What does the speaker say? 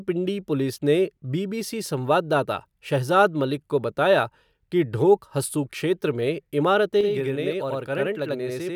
Rawalpindi police ने, BBC संवाददाता, शहज़ाद मलिक को बताया, कि ढोक हस्सू क्षेत्र में, इमारतें गिरने और करंट लगने से,